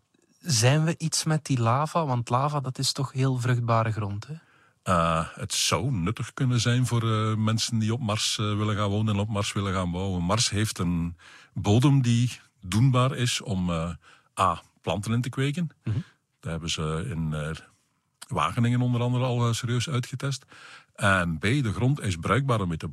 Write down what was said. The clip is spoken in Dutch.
Zijn we iets met die lava? Want lava, dat is toch heel vruchtbare grond, hè? Eh, het zou nuttig kunnen zijn voor eh, mensen die op Mars eh, willen gaan wonen en op Mars willen gaan bouwen. Mars heeft een bodem die doenbaar is om A. planten in te kweken. Mhm. Daar hebben ze in Wageningen onder andere al eh, serieus uitgetest. En B, de grond is bruikbaar om mee te